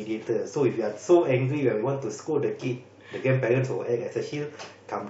mediator so if you are so angry where we want to scold the kid the grandparents will act as a shield calm